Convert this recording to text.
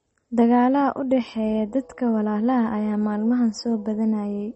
Dagaalada u dhaxeeya dadka walaalaha ah ayaa maalmahaan soo badanayay.